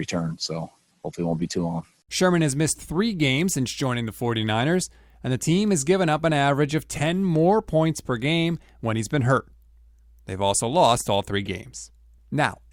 return. So hopefully, it won't be too long. Sherman has missed three games since joining the 49ers, and the team has given up an average of 10 more points per game when he's been hurt. They've also lost all three games. Now,